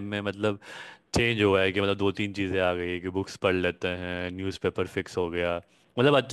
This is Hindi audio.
में मतलब चेंज हुआ है कि मतलब दो तीन चीज़ें आ गई है कि बुक्स पढ़ लेते हैं न्यूज़पेपर फिक्स हो गया मतलब अच्छा